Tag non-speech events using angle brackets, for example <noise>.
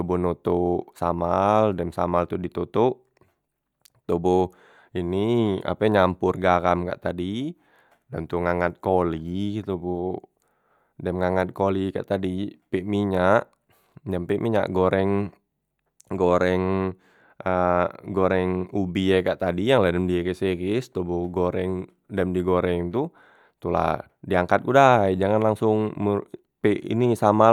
toboh notok samal, dem samal tu ditotok, toboh ini ape nyampor garam kak tadi, dem tu ngangat koli toboh, dem ngangat koli kak tadi, mbek minyak dem mbek minyak goreng goreng <hesitation> goreng ubi ye kak tadi yang la dem diiris- iris toboh goreng dem digoreng tu, tu la diangkat ku dai jangan langsung me pik ini samal